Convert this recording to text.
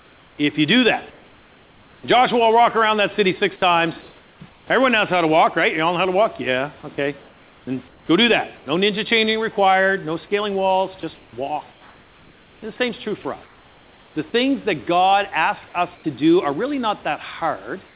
if you do that. Joshua will walk around that city six times, Everyone knows how to walk, right? You all know how to walk? Yeah, okay. Then go do that. No ninja chaining required, no scaling walls, just walk. And the same's true for us. The things that God asks us to do are really not that hard.